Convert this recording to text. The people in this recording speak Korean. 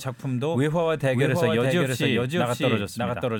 작품도 외화와 대결에서 여지없이